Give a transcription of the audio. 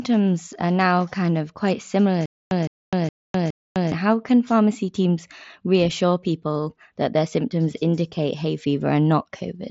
symptoms are now kind of quite similar How can pharmacy teams reassure people that their symptoms indicate hay fever and not COVID?